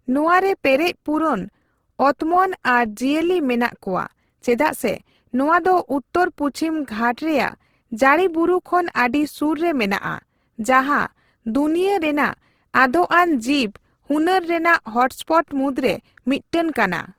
ᱱᱚᱣᱟ ᱨᱮ ᱯᱮᱨᱮᱡ ᱯᱩᱨᱚᱱ ᱚᱛᱢᱚᱱ ᱟᱨ ᱡᱤᱭᱟᱹᱞᱤ ᱢᱮᱱᱟᱜ ᱠᱚᱣᱟ ᱪᱮᱫᱟᱜ ᱥᱮ ᱱᱚᱣᱟ ᱫᱚ ᱩᱛᱛᱚᱨ ᱯᱩᱪᱷᱤᱢ ᱜᱷᱟᱴ ᱨᱮᱭᱟᱜ ᱡᱟᱹᱲᱤᱵᱩᱨᱩ ᱠᱷᱚᱱ ᱟᱹᱰᱤ ᱥᱩᱨ ᱨᱮ ᱢᱮᱱᱟᱜᱼᱟ, ᱡᱟᱸᱦᱟ ᱫᱩᱱᱤᱭᱟᱹ ᱨᱮᱱᱟᱜ ᱟᱫᱼᱟᱱ ᱡᱤᱵᱽ ᱦᱩᱱᱟᱹᱨ ᱨᱮᱱᱟᱜ ᱦᱚᱴᱥᱯᱚᱴ ᱢᱩᱫᱽᱨᱮ ᱢᱤᱫ ᱴᱟᱝ ᱠᱟᱱᱟ ᱾